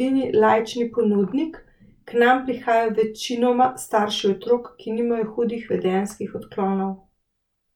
edini laični ponudnik, k nam prihajajo večinoma starši otrok, ki nimajo hudih vedenjskih odklonov.